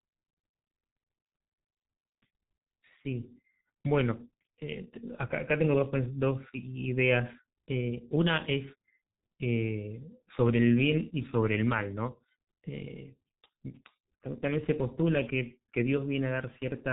Sí, bueno, eh, te- acá, acá tengo dos, pens- dos ideas. Eh, una es eh, sobre el bien y sobre el mal, ¿no? Eh, tam- también se postula que, que Dios viene a dar cierta